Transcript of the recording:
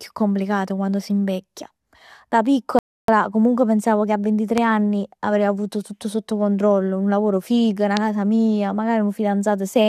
chiù complicata quann s' invecchia. Da piccola comunque pensavo che a ventitrè anni avrei avuto tutto sotto controllo, un lavoro figo, una casa d' 'a mij, magari nu fidanzato serio